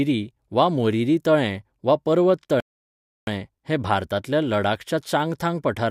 वा मोरिरी तळें वा 'पर्वत तळें', हें भारतांतल्या लडाखच्या चांगथांग